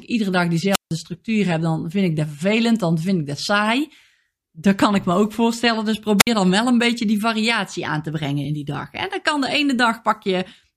iedere dag diezelfde structuur heb, dan vind ik dat vervelend, dan vind ik dat saai. Dat kan ik me ook voorstellen. Dus probeer dan wel een beetje die variatie aan te brengen in die dag. En dan kan de ene dag pak je